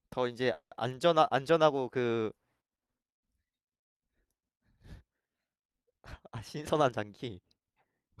더 이제 안전하 안전하고 그 아, 신선한 장기.